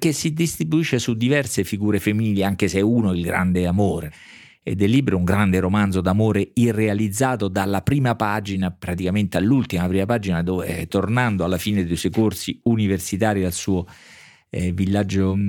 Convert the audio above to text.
si distribuisce su diverse figure femminili, anche se uno è il grande amore. Ed è il libro un grande romanzo d'amore irrealizzato dalla prima pagina praticamente all'ultima prima pagina dove, eh, tornando alla fine dei suoi corsi universitari al suo eh, villaggio